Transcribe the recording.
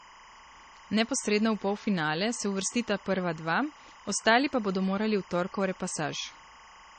Neposredno v polfinale se uvrstita prva dva, ostali pa bodo morali v torkov repasaž.